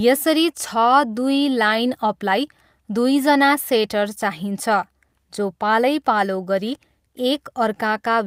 यसरी छ दुई लाइनअपलाई दुईजना सेटर चाहिन्छ, जो पालैपालो गरी एक अर्काका